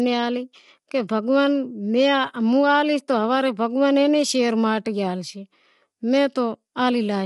کہ بھگواں موں ہالیس تو بھگوان ہوارے انے شہر میں اٹکیا ہالشے تو